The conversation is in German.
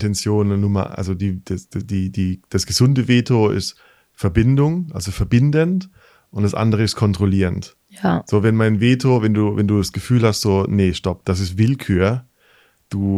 Intentionen. Nummer, also die, das, die, die, das gesunde Veto ist Verbindung, also verbindend, und das andere ist kontrollierend. Ja. So, wenn mein Veto, wenn du, wenn du das Gefühl hast, so, nee, stopp, das ist Willkür, du,